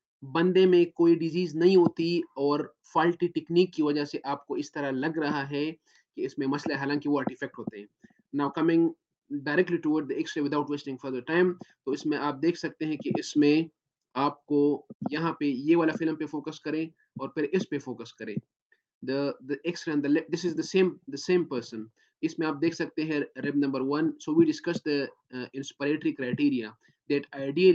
बंदे में कोई डिजीज़ नहीं होती और फॉल्टी टेक्निक की वजह से आपको इस तरह लग रहा है कि इसमें मसले हालांकि वो आर्टिफेक्ट होते हैं now coming directly toward the x ray without wasting for the time तो इसमें आप देख सकते हैं कि इसमें आपको यहाँ पे ये वाला फिल्म पे फोकस करें और फिर इस पे फोकस करें the the x-ray on the left this is the same the same इसमें आप देख सकते हैं rib number one so we discuss the inspiratory criteria that ideally